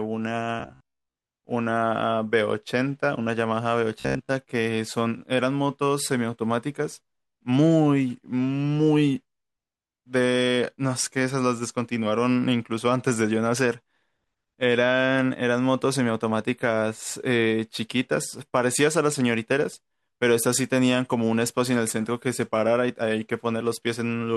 una una B80, una Yamaha B80, que son, eran motos semiautomáticas, muy, muy de, no es que esas las descontinuaron incluso antes de yo nacer. Eran, eran motos semiautomáticas eh, chiquitas, parecidas a las señoriteras, pero estas sí tenían como un espacio en el centro que separara y hay que poner los pies en un